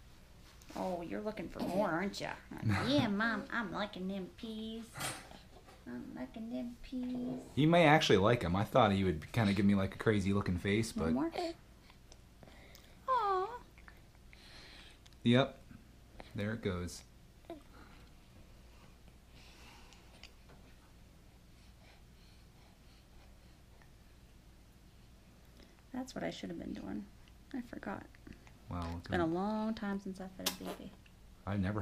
Oh, you're looking for more, aren't you? yeah, Mom, I'm liking them peas. I'm liking them peas. He may actually like him. I thought he would kind of give me like a crazy looking face, but. One more? Aww. Yep. There it goes. That's what I should have been doing. I forgot. Wow. Well, it's been a long time since I fed a baby. I never